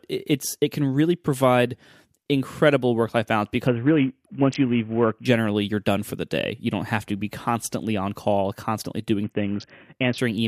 it, it's, it can really provide – incredible work life balance because really once you leave work generally you're done for the day you don't have to be constantly on call constantly doing things answering